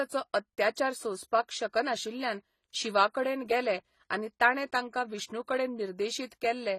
अत्याचार सोंसपाक शकनाशिल्ल्यान शिवाकडेन गेले आनी ताणें तांकां विष्णुकडेन निर्देशीत केल्ले